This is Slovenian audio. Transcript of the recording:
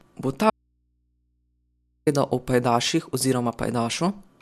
Bo ta povedal o pajdaših oziroma pajdašu?